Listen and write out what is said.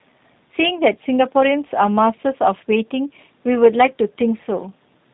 seeing that Singaporeans are masters of waiting we would like to think so